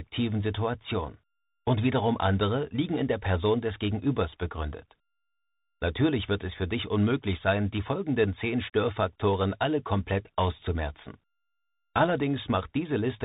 objektiven Situation. Und wiederum andere liegen in der Person des Gegenübers begründet. Natürlich wird es für dich unmöglich sein, die folgenden zehn Störfaktoren alle komplett auszumerzen. Allerdings macht diese Liste